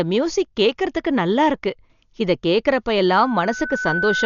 Music கேக்கறதுக்கு நல்லா இருக்கு. இத கேக்கறப்ப எல்லாம் மனசுக்கு சந்தோஷமா